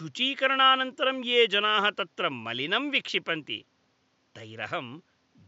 शुचीकरणानन्तरं ये जनाः तत्र मलिनं विक्षिपन्ति तैरहं